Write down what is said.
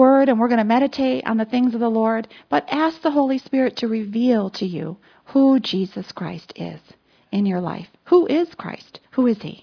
word and we're going to meditate on the things of the Lord, but ask the Holy Spirit to reveal to you who Jesus Christ is in your life. Who is Christ? Who is He?